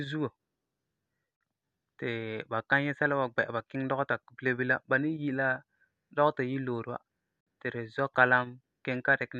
zuo ti ba ka nyɛ sɛla n wan gbɛ'a ba kiŋɛ dɔgeta bilam ba ni yi dɔgeta yire loore wa ti di zɔ kalam kiŋɛ ta dikɛ